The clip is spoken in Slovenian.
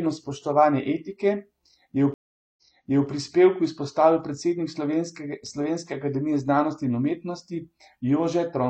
spoštovanje etike, je v prispevku izpostavil predsednik Slovenske akademije znanosti in umetnosti Jože